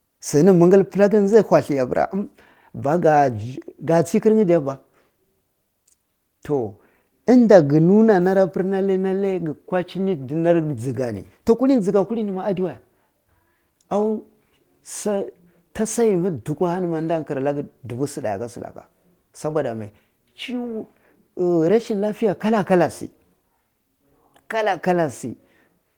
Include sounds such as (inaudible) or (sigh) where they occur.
sini mingil bilik ni ti ji walli ni uhm b aka chi kir nye diye bat oh nda gi nu na nar apir nlale lale ki kwa jinni dinar jiga nit oh kulini jiga kulin ma adi weh awn (hesitation) tasayimi nduku ahani ma nda kira naga dubu sida aga silaka soboda me shun vashin lafiya kala kala shi kala kala shi